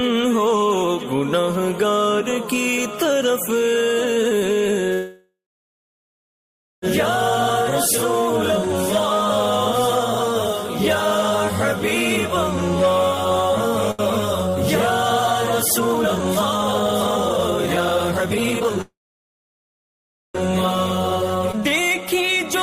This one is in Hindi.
हो गुनाहगार की तरफ या हबीब अल्लाह या रसूल अल्लाह या हबीब अल्लाह देखी जो